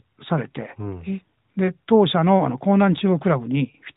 されて、うん、で当社のあの江南中央クラブにフィット